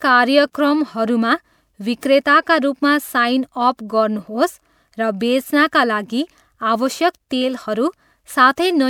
कार्यक्रमहरूमा विक्रेताका रूपमा साइन अप गर्नुहोस् र बेच्नाका लागि आवश्यक तेलहरू, साथै